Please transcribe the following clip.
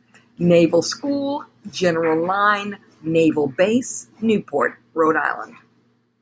Naval School, General Line, Naval Base, Newport, Rhode Island.